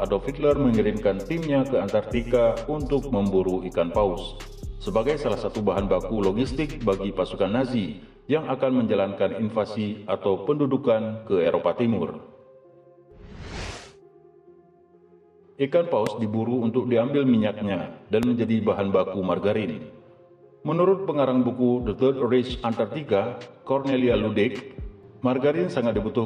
Adolf Hitler mengirimkan timnya ke Antartika untuk memburu ikan paus sebagai salah satu bahan baku logistik bagi pasukan Nazi yang akan menjalankan invasi atau pendudukan ke Eropa Timur. Ikan paus diburu untuk diambil minyaknya dan menjadi bahan baku margarin. Menurut pengarang buku The Third Race Antartika, Cornelia Ludek, Margarin sangat dibutuhkan